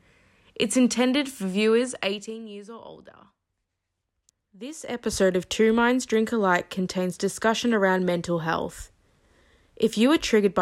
It's intended for viewers 18 years or older. This episode of Two Minds Drink Alike contains discussion around mental health. If you are triggered by